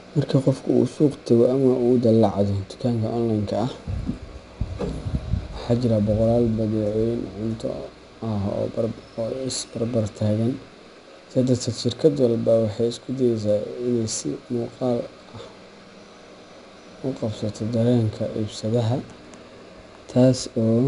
Marka qofku uu suuq tago ama uu daalacdo dukaanka online-ka ah, waxaa jira boqolaal badeecooyin cunto ah oo is barbar taagan, sidaa darteed shirkad walba waxay isku dayeysaa inay si muuqaal ah u qabsato dareenka iibsadaha, taas oo